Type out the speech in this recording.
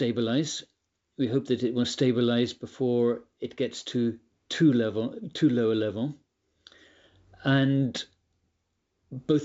stabilize. We hope that it will stabilize before it gets to too level too low a level and both